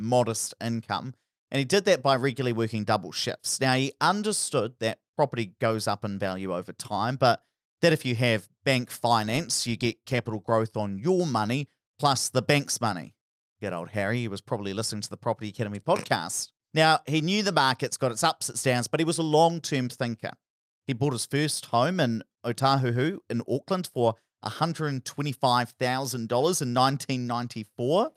modest income, and he did that by regularly working double shifts. Now he understood that property goes up in value over time, but that if you have bank finance, you get capital growth on your money plus the bank's money. Good old Harry, he was probably listening to the Property Academy podcast. Now, he knew the market's got its ups, its downs, but he was a long term thinker. He bought his first home in Otahuhu in Auckland for $125,000 in 1994.